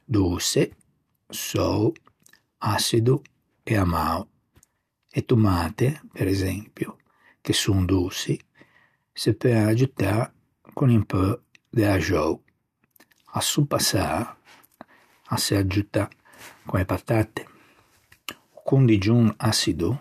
doçe, saou, açido e amao. E tomate, presempio che son doçi, se peuan aggiuttâ con un pö de axou. A soppa sâ a s'aggiutta co-e patatte. O condigion açido o